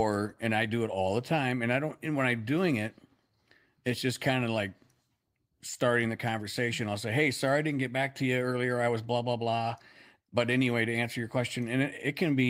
or and I do it all the time, and I don't. And when I'm doing it, it's just kind of like starting the conversation. I'll say, "Hey, sorry I didn't get back to you earlier. I was blah blah blah." But anyway, to answer your question, and it, it can